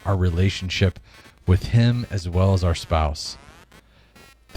our relationship with Him as well as our spouse.